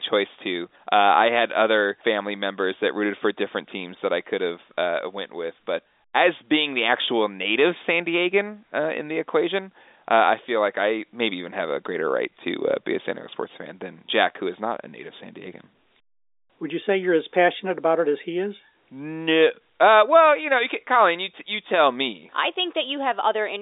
choice too. Uh, I had other family members that rooted for different teams that I could have uh, went with, but as being the actual native San Diegan uh, in the equation. Uh, I feel like I maybe even have a greater right to uh, be a San Diego sports fan than Jack, who is not a native San Diegan. Would you say you're as passionate about it as he is? No, uh, well, you know, you can, Colleen, you t- you tell me. I think that you have other